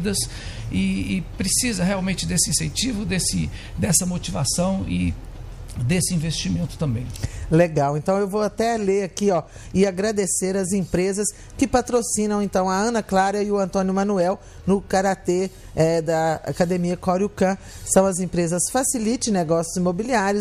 vidas e, e precisa realmente desse incentivo, desse, dessa motivação e desse investimento também. Legal. Então eu vou até ler aqui, ó, e agradecer as empresas que patrocinam então a Ana Clara e o Antônio Manuel no karatê é, da Academia Coriucan. São as empresas Facilite Negócios Imobiliários,